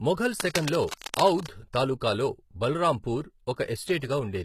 మొఘల్ శకంలో ఔధ్ తాలూకాలో బలరాంపూర్ ఒక ఎస్టేటుగా ఉండేది.